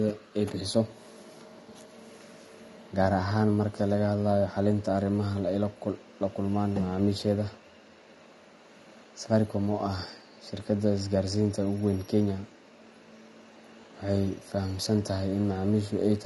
ay bixiso, gaar ahaan marka laga hadlayo xallinta arrimaha ay la kulmaan macaamiisheeda. Safaricom, oo ah shirkadda isgaarsiinta ugu weyn Kenya, waxay fahamsan tahay in macaamiishu ay